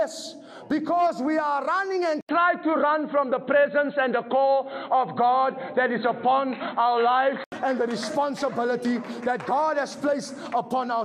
mess because we are running and try to run from the presence and the call of God that is upon our lives and the responsibility that God has placed upon our